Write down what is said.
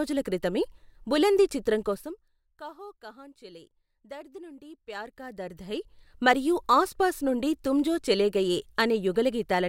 రోజుల క్రితమే బులంది చిత్రం కోసం కహో కహాన్ చలే, దర్ద్ నుండి ప్యార్ కా దర్ద్ హై, మరియు ఆస్ పాస్ నుండి తుం జో చలే గయే అనే యుగళగీతాలను